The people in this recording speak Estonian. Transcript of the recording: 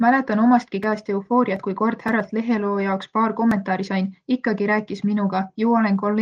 Mäletan omastki käest eufooriat, kui kord härralt leheloo jaoks paar kommentaari sain - ikkagi rääkis minuga, ju olen